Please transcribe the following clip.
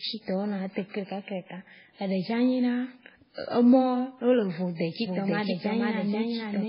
tsi tɔ o nɔna kui ɖeka kui ɖeka kui ɖeka. Eɖe tsã nyina emẽ ne o le ve detsi tɔ ma ɖe tsã nyina nɛtsi tɔ.